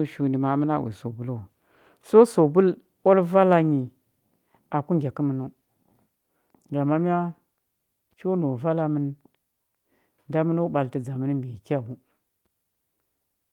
shi uni a məna uya sabul wa so sabul oal vala nyi aku ngya kəmənəu ya ma ma a cho nau vala mən nda məno ɓatlətə dza mən mai kyau